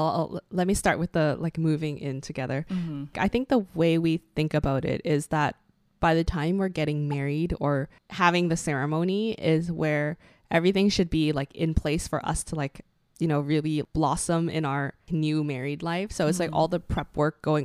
I'll let me start with the like moving in together. Mm-hmm. I think the way we think about it is that by the time we're getting married or having the ceremony is where everything should be like in place for us to like you know, really blossom in our new married life. So it's mm-hmm. like all the prep work going